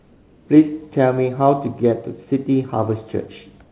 please tell me how to get to City Harvest Church